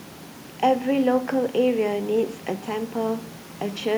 every local area needs a temple a church